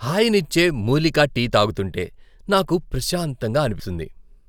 హాయినిచ్చే మూలికా టీ తాగుతుంటే నాకు ప్రశాంతంగా అనిపిస్తుంది.